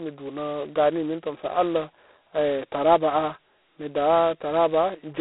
mi dunə gani mini tomsə allə he taraba á mi da taraba